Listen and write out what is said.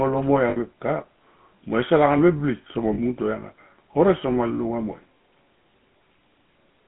valong moi a mepka mo esal anga meblik somo muntoi anga, horek sama lunga moi